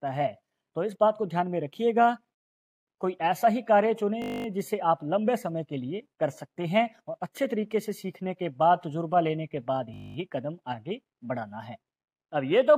है तो इस बात को ध्यान में रखिएगा कोई ऐसा ही कार्य चुने जिसे आप लंबे समय के लिए कर सकते हैं और अच्छे तरीके से सीखने के बाद तजुर्बा लेने के बाद ही कदम आगे बढ़ाना है अब ये तो